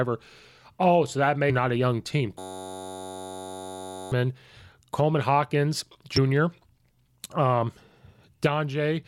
whatever. Oh, so that makes not a young team. Cool. freshman. Coleman Hawkins, junior. Um, Donjay